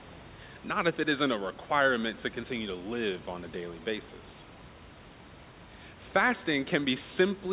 Not if it isn't a requirement to continue to live on a daily basis. Fasting can be simply